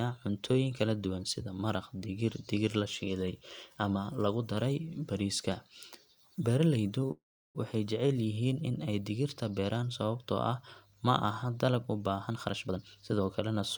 cuntooyin kala duwan sida maraq digir, digir la shiiday ama lagu daro bariiska. Beeraleydu waxay jecel yihiin in ay digirta beeraan sababtoo ah ma aha dalag u baahan kharash badan, sidoo kalena suuqa